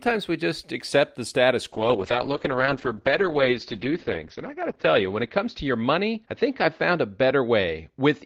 Sometimes we just accept the status quo without looking around for better ways to do things. And I got to tell you, when it comes to your money, I think I've found a better way with